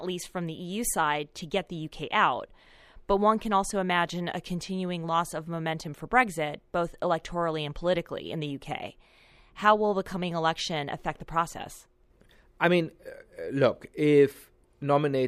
least from the EU side, to get the UK out. But one can also imagine a continuing loss of momentum for Brexit, both electorally and politically, in the UK. How will the coming election affect the process? I mean, uh, look, if nominating